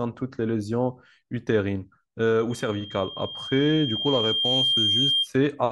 toutes les lésions utérines euh, ou cervicales. Après, du coup, la réponse juste, c'est